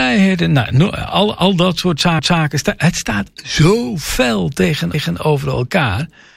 vrijheden, nou, al, al dat soort zaken. Het staat zo fel tegenover elkaar.